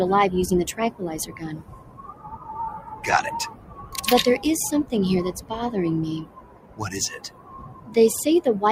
alive using the tranquilizer gun. Got it. But there is something here that's bothering me. What is it? They say the